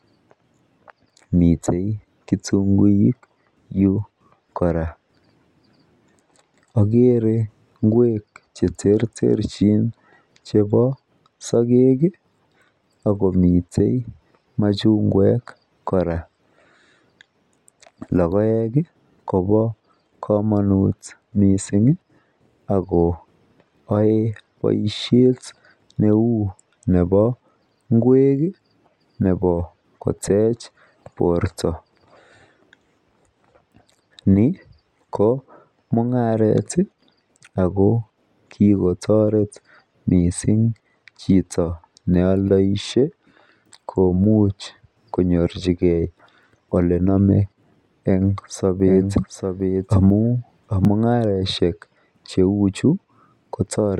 Miten kitunguik yuu koraa, okere ingwek cheterterchin chebo sokek kii ak komiten machungwek koraa. Lokoek Kobo komonut missing ako yoe boishet neu nebo ingwek kii nebo kotech borto, ni ko mungaret tii ako kikotoret missing chito neoldoishe komuch konyorchigee olenome en sobet amun mungaroshek cheu chu kotoreti